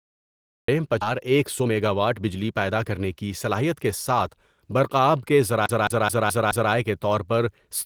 پچاس ہزار ایک سو میگاواٹ بجلی پیدا کرنے کی صلاحیت کے ساتھ برقآب کے ذرائع کے طور پر